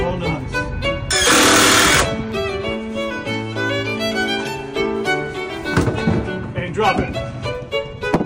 Uh-oh.